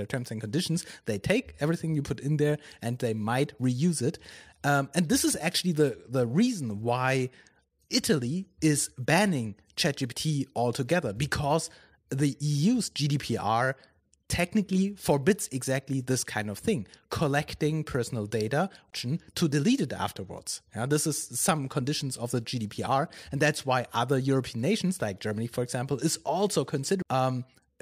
their terms and conditions they take everything you put in there and they might reuse it. Um, and this is actually the the reason why Italy is banning ChatGPT altogether because the EU's GDPR technically forbids exactly this kind of thing collecting personal data option to delete it afterwards yeah, this is some conditions of the gdpr and that's why other european nations like germany for example is also considering um,